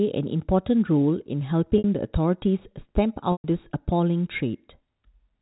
an important role in helping the authorities stamp out this appalling trade